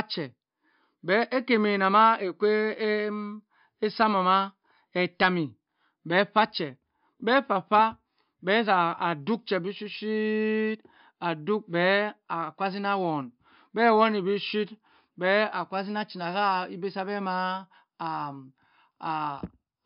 che ekeh maina mah eseh amomoma etermi beh pha che beh pha pha beh za duhk phe bi shi shi adoh beh akah zinah wone beh woh woni bi shi beh akwon zina clinah ha ha ibeh.